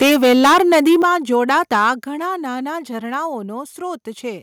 તે વેલ્લાર નદીમાં જોડાતા ઘણા નાના ઝરણાઓનો સ્રોત છે.